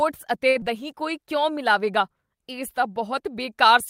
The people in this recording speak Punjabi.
ਓਟਸ ਅਤੇ ਦਹੀਂ ਕੋਈ ਕਿਉਂ ਮਿਲਾਵੇਗਾ? ਇਸ ਦਾ ਬਹੁਤ ਬੇਕਾਰ